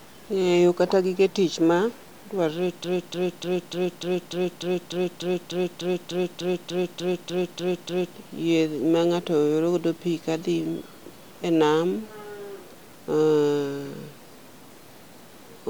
Ng'eyo kata gige tich ma dwarore yie mang'ato yoro godo pii kadhii enam. Oo